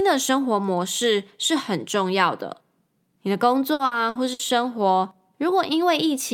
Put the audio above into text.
的生活模式是很重要的。你的工作啊，或是生活，如果因为疫情